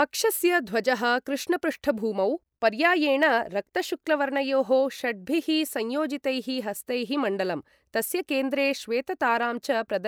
पक्षस्य ध्वजः कृष्णपृष्ठभूमौ, पर्यायेण रक्तशुक्ल वर्णयोः षड्भिः संयोजितैः हस्तैः मण्डलं, तस्य केन्द्रे श्वेततारां च